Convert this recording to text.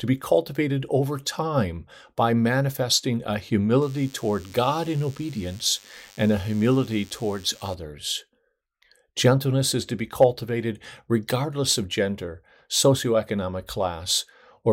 to be cultivated over time by manifesting a humility toward God in obedience and a humility towards others. Gentleness is to be cultivated regardless of gender, socioeconomic class, or